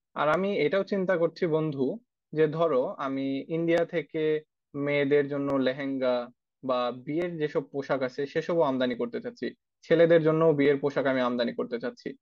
আর আমি এটাও চিন্তা করছি বন্ধু যে ধরো আমি ইন্ডিয়া থেকে মেয়েদের জন্য লেহেঙ্গা বা বিয়ের যেসব পোশাক আছে সেসবও আমদানি করতে চাচ্ছি ছেলেদের জন্য বিয়ের পোশাক আমি আমদানি করতে চাচ্ছি